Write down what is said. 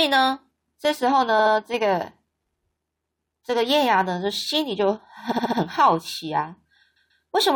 以呢，这时候呢，这个。这个艳鸭呢，就心里就很好奇啊，为什